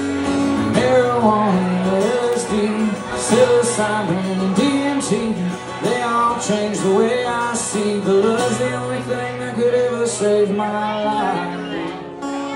Marijuana, LSD psilocybin and DMT They all changed the way I see But love's the only thing that could ever save my life